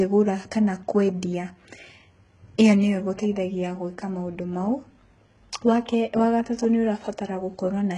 ũkĩgũra kana kwendia, ĩyo nĩyo ĩgũteithagia gwĩka maũndũ mau. Wa gatatũ, nĩũrabatara gũkorwo na